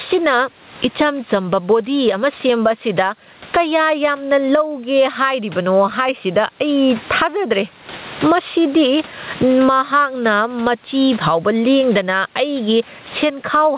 ꯑꯁꯤꯅ ꯏꯆꯝ ꯆꯝꯕ ꯕꯣꯗꯤ ꯑꯃ ꯁꯦꯝꯕ ꯑꯁꯤꯗ ꯀꯌꯥ ꯌꯥꯝꯅ ꯂꯧꯒꯦ ꯍꯥꯏꯔꯤꯕꯅꯣ ꯍꯥꯏꯁꯤꯗ ꯑꯩ ꯊꯥꯖꯗ꯭ꯔꯦ! ꯃꯁꯤꯗꯤ ꯃꯍꯥꯛꯅ ꯃꯆꯤ ꯐꯥꯎꯕ ꯂꯦꯡꯗꯅ ꯑꯩꯒꯤ ꯁꯦꯟꯈꯥꯎ